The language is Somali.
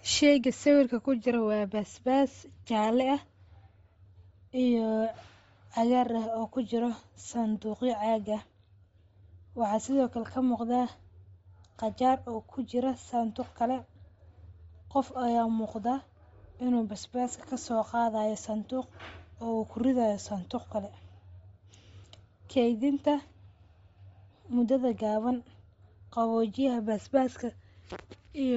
Shayga sawirka kujiro waa baasbas jala eeh iyo cagaar ah oo kujiro sanduqyo caag aah. waxa sidhokale kamuqda qajaar oo kujiro sanduq kale, qoof aya muqda ino baasbas kasogadhayo sandug oo kuridhayo sandug kale. Kaydhinta mudadha gaawan qaboojiyah baasbaska